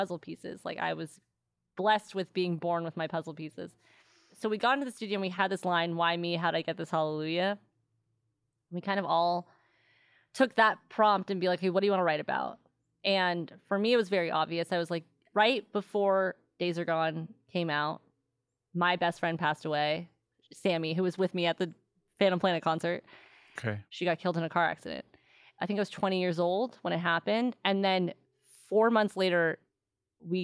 puzzle pieces. Like I was blessed with being born with my puzzle pieces. So we got into the studio and we had this line, "Why me? How'd I get this hallelujah?" We kind of all took that prompt and be like, "Hey, what do you want to write about?" And for me, it was very obvious. I was like, right before Days Are Gone came out, my best friend passed away, Sammy, who was with me at the Phantom Planet concert Okay. She got killed in a car accident. I think I was 20 years old when it happened. And then four months later, we